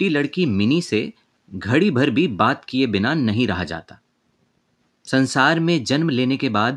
लड़की मिनी से घड़ी भर भी बात किए बिना नहीं रहा जाता संसार में जन्म लेने के बाद